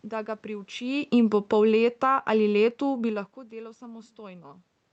da ga priuči, in po pol leta ali letu bi lahko delal samostojno.